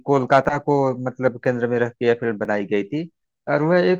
कोलकाता को मतलब केंद्र में रख के यह फिल्म बनाई गई थी और वह एक